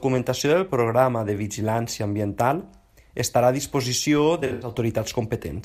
documentació del programa de vigilància ambiental estarà a disposició de les autoritats competents.